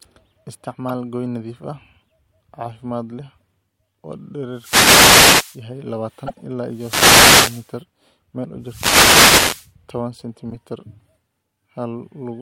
Isticmaal gooyn nadiif ah, caafimaad leh oo dhererkeedu yahay labatan ila iyo sodon sentimitar meel u jirta tawan sentimitar1lugudufte